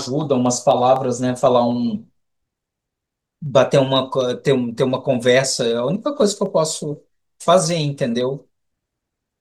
ajuda, umas palavras, né? Falar um bater uma, co- ter, um- ter uma conversa, é a única coisa que eu posso fazer, entendeu?